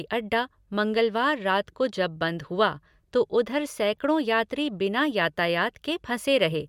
हवाईअड्डा मंगलवार रात को जब बंद हुआ तो उधर सैकड़ों यात्री बिना यातायात के फंसे रहे